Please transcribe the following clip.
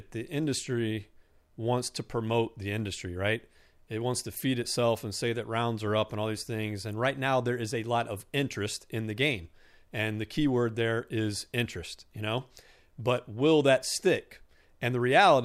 it. The industry wants to promote the industry, right? It wants to feed itself and say that rounds are up and all these things. And right now, there is a lot of interest in the game. And the key word there is interest, you know? But will that stick? And the reality